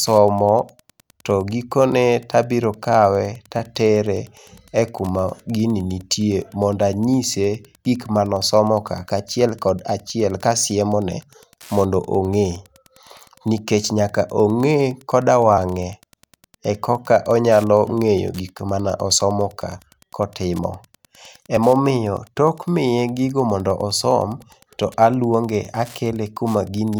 tosomo, to gikone tabiro kawe tatere e kuma gini nitier mondo anyise gik manosomo ka achiel kachiel mondo ong'e. Nikech nyaka ong'e koda wang'e ekoka onyalo ng'eyo gik mane osomo kaa kotimu, Emomiyo tok miye gigo mondo osom, to aluonge, akele kuma gini